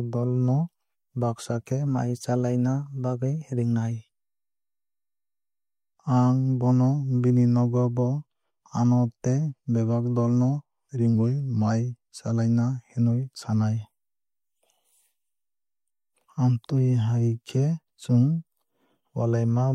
dol no baksa khe mai chalaina bagwui ringnai. Ang bono bini nogo bo ano tei bebak dol no ringwui mai chalaina hinwui sanai. Amtwui hai khe chwng walaima